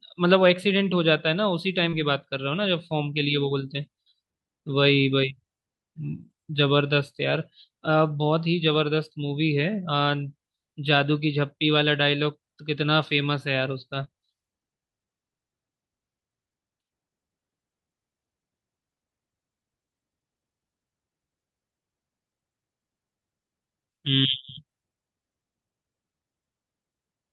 मतलब वो एक्सीडेंट हो जाता है ना उसी टाइम की बात कर रहा हूँ ना जब फॉर्म के लिए वो बोलते हैं वही वही जबरदस्त यार अ, बहुत ही जबरदस्त मूवी है अ, जादू की झप्पी वाला डायलॉग तो कितना फेमस है यार उसका हम्म